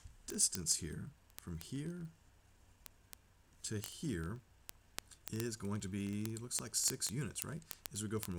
distance here, from here to here, is going to be, looks like 6 units, right? As we go from a